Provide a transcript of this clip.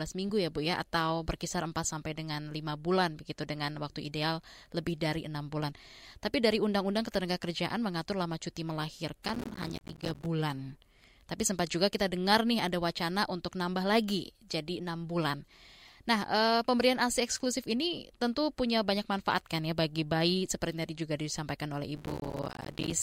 minggu ya Bu ya atau berkisar 4 sampai dengan 5 bulan begitu dengan waktu ideal lebih dari 6 bulan tapi dari undang-undang ketenagakerjaan mengatur lama cuti melahirkan hanya 3 bulan tapi sempat juga kita dengar nih ada wacana untuk nambah lagi jadi enam bulan. Nah, eh, pemberian ASI eksklusif ini tentu punya banyak manfaat kan ya bagi bayi seperti tadi juga disampaikan oleh Ibu Daisy